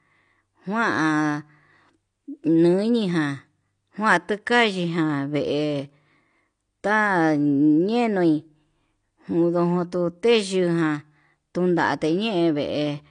njuan ñuniján njuantukayi ján vee ta ñenui ondonto teyuu ján ndondate yee ve'e